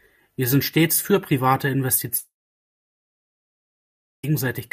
Wir sind stets für private Investitionen, Gegenseitigkeit